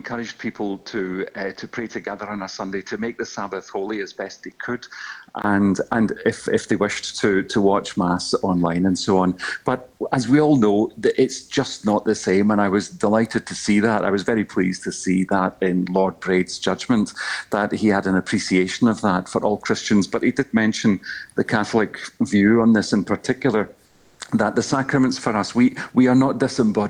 encouraged people to uh, to pray together on a Sunday to make the Sabbath holy as best they could, and and if if they wished to to watch mass online and so on. But as we all know, it's just not the same, and I was delighted to see that. I was very pleased to see that in Lord Braid's judgment that he had an appreciation of that for all Christians. But he did mention the Catholic view on this in particular that the sacraments for us, we, we are not disembodied